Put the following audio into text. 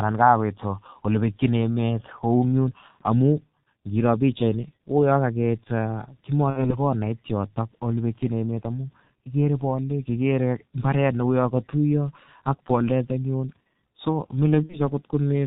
olebekyin emet kouu yuun amuun, ingirooh pichait ni kouu kakimwa olebekyin yoto. Amuun kikere bolik, kikere mbaret nekatuyo ak boldet so komilebich akoth missing,